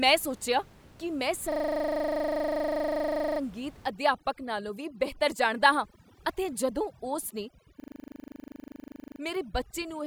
ਮੈਂ ਸੋਚਿਆ ਕੀ ਮੈਂ ਸੰਗੀਤ ਅਧਿਆਪਕ ਨਾਲੋਂ ਵੀ ਬਿਹਤਰ ਜਾਣਦਾ ਹਾਂ ਅਤੇ ਜਦੋਂ ਉਸ ਨੇ ਮੇਰੇ ਬੱਚੇ ਨੂੰ ਇਹ